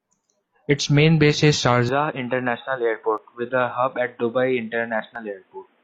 Its main base is Sharjah International Airport, with a hub at Dubai International Airport.